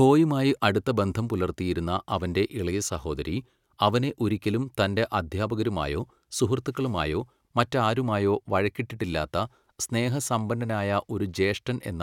ഖോയുമായി അടുത്ത ബന്ധം പുലർത്തിയിരുന്ന അവന്റെ ഇളയ സഹോദരി അവനെ ഒരിക്കലും തന്റെ അധ്യാപകരുമായോ സുഹൃത്തുക്കളുമായോ മറ്റാരുമായോ വഴക്കിട്ടിട്ടില്ലാത്ത സ്നേഹസമ്പന്നനായ ഒരു ജ്യേഷ്ഠൻ